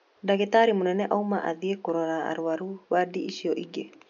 Ndagĩtarĩ mũnene auma athiĩ kũrora arwaru wadi icio ingĩ